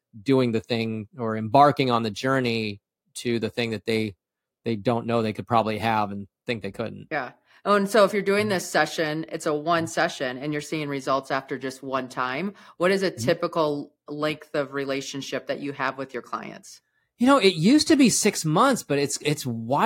doing the thing or embarking on the journey to the thing that they they don't know they could probably have and think they couldn't. Yeah. Oh, and so if you're doing mm-hmm. this session, it's a one mm-hmm. session and you're seeing results after just one time. What is a mm-hmm. typical length of relationship that you have with your clients? You know, it used to be six months, but it's it's wildly